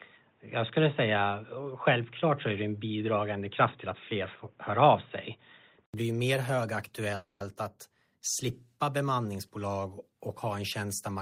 Jag skulle säga självklart så är det en bidragande kraft till att fler hör av sig. Det blir ju mer högaktuellt att slippa bemanningsbolag och ha en tjänst där man